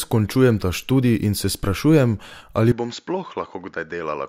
končujem ta študij in se sprašujem, ali bom sploh lahko kdaj delala